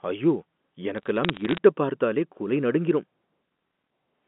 ஐயோ! எனக்குலாம் இருட்ட பார்த்தாலே குலை நடுங்கிரும்.